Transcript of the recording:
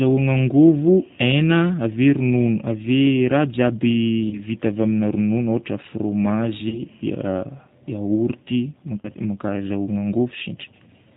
azahoagna angovo: hegna, ave ronono. Ave raha jiaby vita avy amina ronono, ohatra frômazy, yaourt, azahoagna angovo sitry.